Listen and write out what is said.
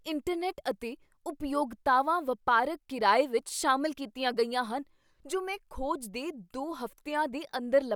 internet ਅਤੇ ਉਪਯੋਗਤਾਵਾਂ ਵਪਾਰਕ ਕਿਰਾਏ ਵਿੱਚ ਸ਼ਾਮਲ ਕੀਤੀਆਂ ਗਈਆਂ ਹਨ ਜੋ ਮੈਂ ਖੋਜ ਦੇ ਦੋ ਹਫ਼ਤਿਆਂ ਦੇ ਅੰਦਰ